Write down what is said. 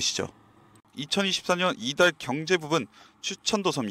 2024년 이달 경제 부분 추천 도서입니다.